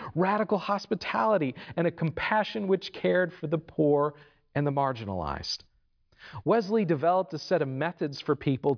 radical hospitality, and a compassion which cared for the poor and the marginalized. Wesley developed a set of methods for people